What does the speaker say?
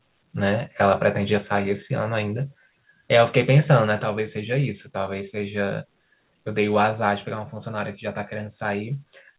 né? Ela pretendia sair esse ano ainda. E aí eu fiquei pensando, né? Talvez seja isso, talvez seja. Eu dei o azar de pegar uma funcionária que já tá querendo sair.